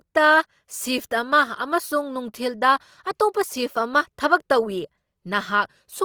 ꯑꯌꯨꯛꯇ ꯁꯤꯐꯠ ꯑꯃ ꯑꯃꯁꯨꯡ ꯅꯨꯡꯊꯤꯜꯗ ꯑꯇꯣꯞꯄ ꯁꯤꯐꯠ ꯑꯃ ꯊꯕꯛ ꯇꯧꯢ! ꯅꯍꯥꯛ